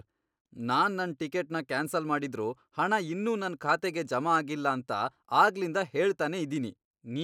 ನಾನ್ ನನ್ ಟಿಕೆಟ್ನ ಕ್ಯಾನ್ಸಲ್ ಮಾಡಿದ್ರೂ ಹಣ ಇನ್ನೂ ನನ್ ಖಾತೆಗ್ ಜಮಾ ಆಗಿಲ್ಲ ಅಂತ ಆಗ್ಲಿಂದ ಹೇಳ್ತನೇ ಇದೀನಿ,